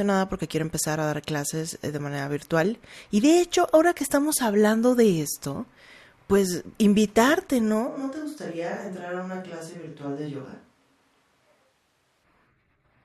emocionada porque quiero empezar a dar clases eh, de manera virtual. Y de hecho, ahora que estamos hablando de esto, pues invitarte, ¿no? ¿No te gustaría entrar a una clase virtual de yoga?